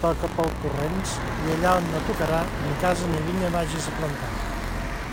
toca pels torrents, i allà on no tocarà, ni casa ni vinya vagis a plantar.